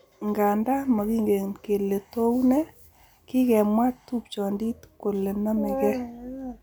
Nga da makingen kole tou nee, kikemwa tupchondit kole name gee.